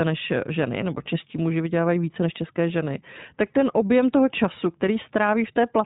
než ženy, nebo čeští muži vydělávají více než české ženy, tak ten objem toho času, který stráví v té